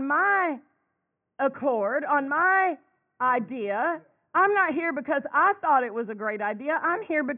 my accord, on my idea. I'm not here because I thought it was a great idea. I'm here